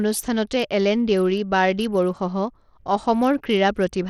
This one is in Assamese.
অনুষ্ঠানতে এলেন দেউৰী বাৰ্ডি বড়োসহ অসমৰ ক্ৰীড়া